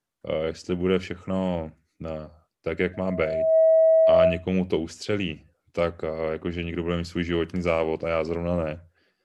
Jestli bude všechno tak, jak má být a někomu to ustřelí, tak jakože někdo bude mít svůj životní závod a já zrovna ne,